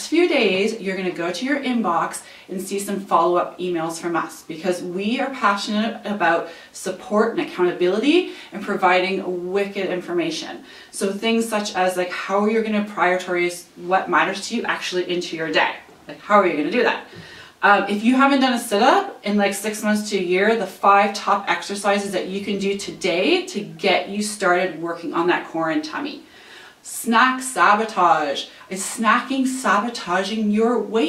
few days, you're going to go to your inbox and see some follow up emails from us because we are passionate about support and accountability and providing wicked information. So, things such as like how you're going to prioritize what matters to you actually into your day. Like, how are you going to do that? Um, if you haven't done a sit-up in like six months to a year, the five top exercises that you can do today to get you started working on that core and tummy. Snack sabotage is snacking sabotaging your weight